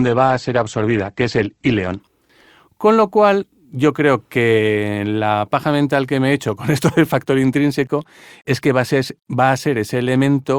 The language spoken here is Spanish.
va a ser absorbida, que es el ileón. Con lo cual, yo creo que la paja mental que me he hecho con esto del factor intrínseco es que va a ser, va a ser ese elemento